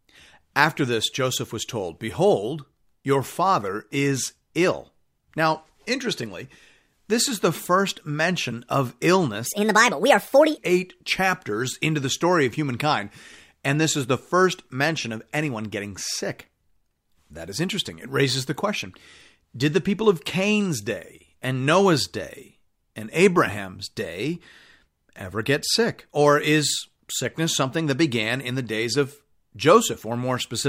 After this, Joseph was told, Behold, your father is ill. Now, interestingly, this is the first mention of illness in the Bible. We are 48 chapters into the story of humankind, and this is the first mention of anyone getting sick. That is interesting. It raises the question Did the people of Cain's day, and Noah's day, and Abraham's day, ever get sick? Or is sickness something that began in the days of Joseph, or more specifically,